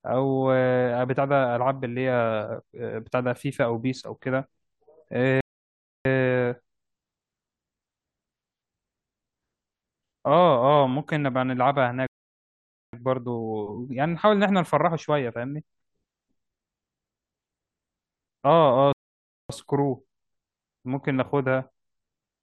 او آه، بتاع ده العاب اللي هي آه، بتاع ده فيفا او بيس او كده اه اه آه، ممكن نبقى نلعبها هناك برضو يعني نحاول ان احنا نفرحه شويه فاهمني اه اه سكرو ممكن ناخدها